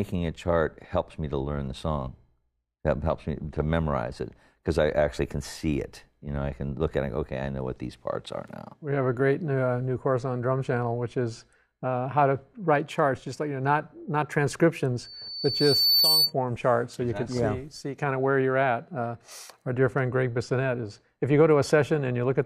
making a chart helps me to learn the song that helps me to memorize it because I actually can see it. You know, I can look at it. Okay, I know what these parts are now. We have a great new, uh, new course on drum channel, which is uh, how to write charts, just like you know, not not transcriptions, but just song form charts, so you can see yeah. see kind of where you're at. Uh, our dear friend Gregg Bissonette is if you go to a session and you look at